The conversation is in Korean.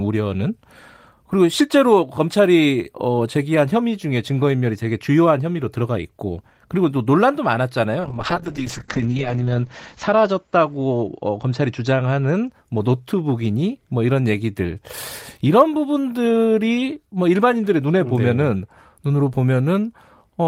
우려는 그리고 실제로 검찰이 어 제기한 혐의 중에 증거 인멸이 되게 주요한 혐의로 들어가 있고 그리고 또 논란도 많았잖아요. 뭐 하드디스크니 아니면 사라졌다고 어, 검찰이 주장하는 뭐 노트북이니 뭐 이런 얘기들 이런 부분들이 뭐 일반인들의 눈에 네. 보면은. 네. 눈으로 보면은 어,